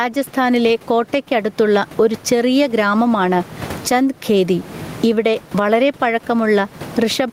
രാജസ്ഥാനിലെ കോട്ടയ്ക്കടുത്തുള്ള ഒരു ചെറിയ ഗ്രാമമാണ് ചന്ദ് ഖേദി, ഇവിടെ വളരെ പഴക്കമുള്ള ഋഷഭ